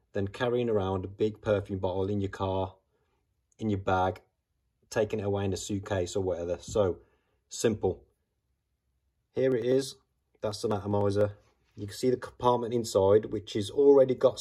than carrying around a big perfume bottle in your car, in your bag, taking it away in a suitcase or whatever. So simple. Here it is. That's an atomizer. You can see the compartment inside, which has already got